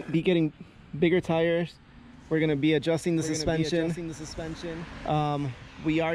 be getting bigger tires. We're gonna be adjusting the suspension. Um, we are